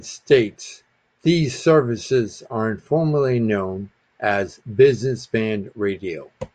States these services are informally known as business band radio.